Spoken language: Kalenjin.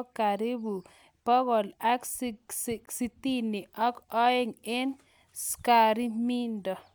kokikaribu 162 eng sakramindo